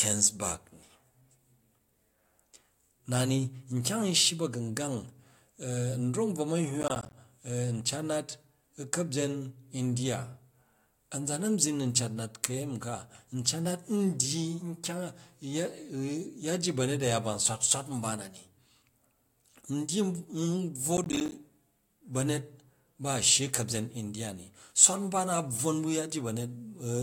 drakensburg ni, na ni nkyang n shyi bagungang, n drok u bvo man hywa n cat nat u ka̱byen india, anzam an byyi u nun cat nat kayemi, ka n cat nat n dyyi nkyang a yya ji banyet aya ba nswat swat nba na ni n dyyi n bvwo di banyet ba a shyi u̱ ka̱byen india ni sakat nba na bvwon bu yya ji ba̱nyet yya